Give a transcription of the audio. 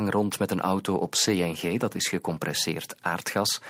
rond met een auto op CNG, dat is gecompresseerd aardgas.